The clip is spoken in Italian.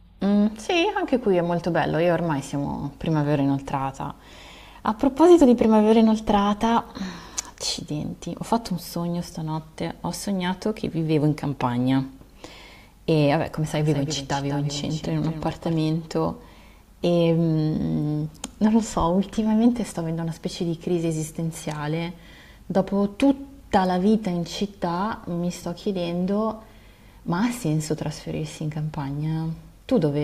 Mm, sì, anche qui è molto bello. Io ormai siamo primavera inoltrata. A proposito di primavera inoltrata, accidenti, ho fatto un sogno stanotte. Ho sognato che vivevo in campagna. E vabbè, come sai, vivo in città, vivo in centro, in un appartamento. E mm, non lo so, ultimamente sto avendo una specie di crisi esistenziale. Dopo tutta la vita in città, mi sto chiedendo. Ma ha senso trasferirsi in campagna? Tu